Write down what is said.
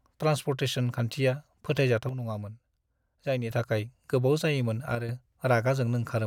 transportation खान्थिया फोथायजाथाव नङामोन, जायनि थाखाय गोबाव जायोमोन आरो रागा जोंनो